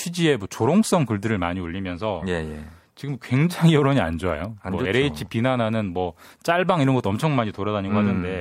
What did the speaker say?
취지의 뭐 조롱성 글들을 많이 올리면서 예, 예. 지금 굉장히 여론이 안 좋아요. 안뭐 좋죠. LH 비난하는 뭐 짤방 이런 것도 엄청 많이 돌아다니고 음, 하는데